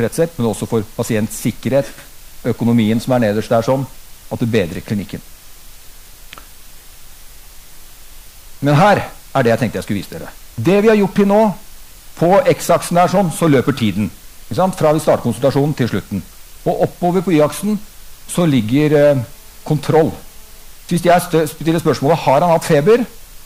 men også for pasientsikkerhet. Økonomien som er nederst der, sånn at det bedrer klinikken. Men her er det jeg tenkte jeg skulle vise dere. Det vi har gjort til nå, på X-aksen der sånn, så løper tiden. Fra vi starter konsultasjonen til slutten. Og oppover på Y-aksen så ligger eh, kontroll. Hvis jeg stiller spørsmålet har han hatt feber,